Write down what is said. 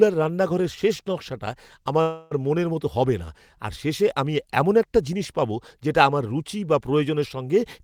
রান্নাঘরের শেষ নকশাটা আমার মনের মতো হবে না আর শেষে আমি এমন একটা জিনিস পাব যেটা আমার রুচি বা প্রয়োজনের সঙ্গে